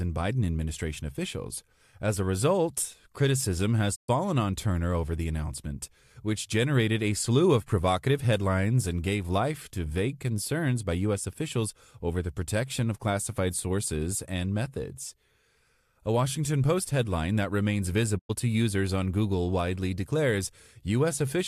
and Biden administration officials. As a result, criticism has fallen on Turner over the announcement, which generated a slew of provocative headlines and gave life to vague concerns by U.S. officials over the protection of classified sources and methods. A Washington Post headline that remains visible to users on Google widely declares U.S. officials